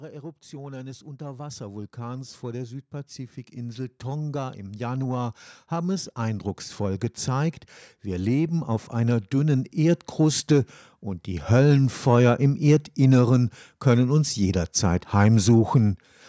Eruption eines Unterwasservulkans vor der Südpazifikinsel Tonga im Januar haben es eindrucksvoll gezeigt, wir leben auf einer dünnen Erdkruste und die Höllenfeuer im Erdinneren können uns jederzeit heimsuchen.